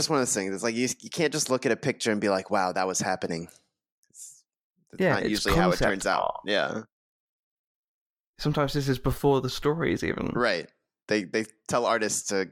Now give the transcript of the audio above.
just one of those things. It's like you, you can't just look at a picture and be like, wow, that was happening. It's, it's yeah, it's usually how it turns out. Yeah. Sometimes this is before the story is even. Right. They, they tell artists to